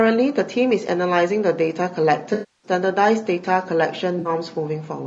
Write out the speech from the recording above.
currently the team is analysing the data collected standardise data collection norms moving forward